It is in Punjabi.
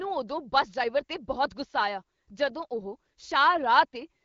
ਉਦੋਂ ਬੱਸ ਡਰਾਈਵਰ 'ਤੇ ਬਹੁਤ ਗੁੱਸਾ ਆਇਆ ਜਦੋਂ ਉਹ ਸ਼ਾਹ ਰਾਹ 'ਤੇ